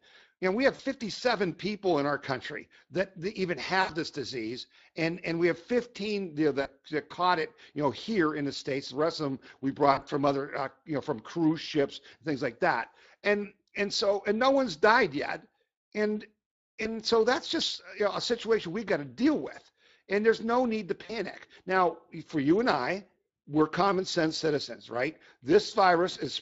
You know, we have 57 people in our country that, that even have this disease, and and we have 15 you know, that, that caught it. You know, here in the states, the rest of them we brought from other uh, you know from cruise ships, things like that, and and so and no one's died yet, and and so that's just you know, a situation we got to deal with and there's no need to panic. Now, for you and I, we're common sense citizens, right? This virus is